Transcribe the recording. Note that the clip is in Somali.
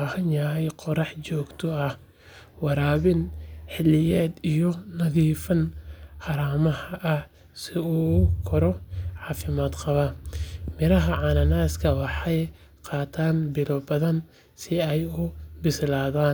bahan yahay qorax jogto ah, waxena qatan biyo badan si ee u bisladan,